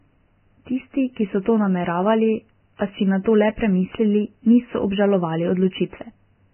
Tisti, ki so to nameravali, a si nato le premislili, niso obžalovali odločitve.